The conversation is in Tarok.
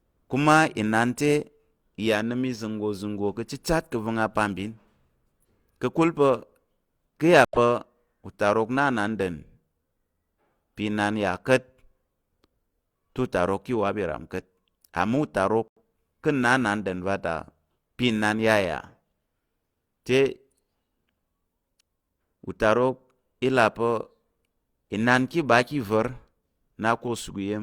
Kuma inan te i ya nəm nza̱ nggo nza̱ nggo pa̱ chichat ka̱ avəng apabim ka̱kul pa̱ ka̱ yà pa̱. utarok na nnanɗər pa̱ inan ya ka̱t, te utarok ka̱ i wap ìram ka̱t amma utarok ka̱ nna nnanɗər va ta pa̱ inan yayà te utarok i là pa̱ inan ka̱ ɓa ká̱ ìvar, na ká̱ o suk iyam